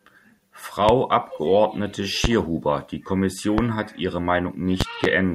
Frau Abgeordnete Schierhuber, die Kommission hat ihre Meinung nicht geändert.